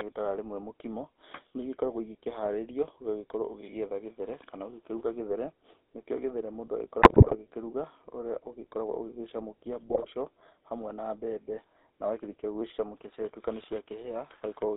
magĩtaga rĩmwe mũkimo nĩ igĩkoragwo igĩkĩharĩrio ũgagĩkorwo ũgĩetha gĩthere kana ũgĩkĩrũga gĩthere nĩkĩo gĩthere mũndũ agĩkoragwo agĩkĩrũga ũrĩa agĩkoragwo agĩgĩcamũkia mboco hamwe na mbembe na wakĩrĩkia gũgĩcamũkia cĩgagĩtwĩka nĩ ciakĩhĩa ũgagĩkorwo